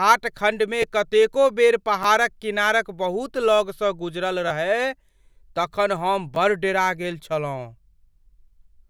घाट खण्डमे कतेको बेर पहाड़क किनारक बहुत लगसँ गुजरल रहय तखन हम बड़ डेरा गेल छलहुँ।